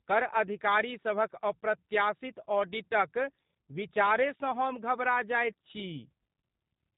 कर अधिकारीसभक अप्रत्याशित ऑडिटक विचारेसँ हम घबरा जाइत छी।